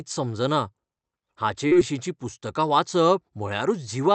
समजना, हाचेविशींचीं पुस्तकां वाचप म्हळ्यारूच जीवार